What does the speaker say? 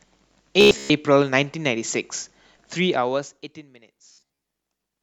eighth April nineteen ninety six three hours eighteen minutes